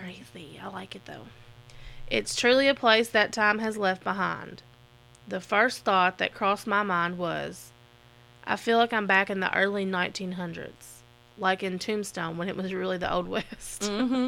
crazy. I like it though. It's truly a place that time has left behind. The first thought that crossed my mind was, I feel like I'm back in the early 1900s, like in Tombstone when it was really the Old West. Mm-hmm.